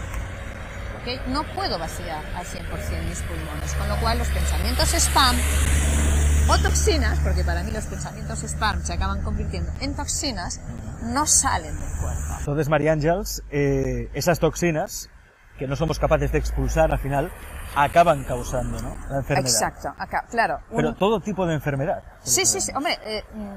No puedo vaciar al 100% mis pulmones, con lo cual los pensamientos spam o toxinas, porque para mí los pensamientos spam se acaban convirtiendo en toxinas, no salen del cuerpo. Entonces, María Ángels, eh, esas toxinas que no somos capaces de expulsar al final acaban causando, ¿no? La enfermedad. Exacto, claro. Pero todo tipo de enfermedad. Sí, sí, sí, hombre, eh,